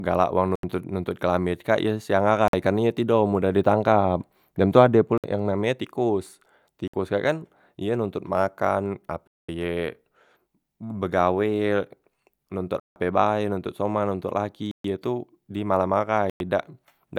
galak wong nontot nontot kelamet kak ye siang ahai, karne ye tido modah ditangkap. Dem tu ade pulek yang name e tikos, tikos kak kan ye nontot makan, ape ye begawe, nontot ape bae, nontot soman, nontot laki ye tu di malam ahai dak dak